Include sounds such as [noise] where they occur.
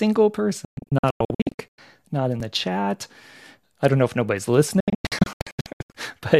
single person, not all week, not in the chat. I don't know if nobody's listening, [laughs] but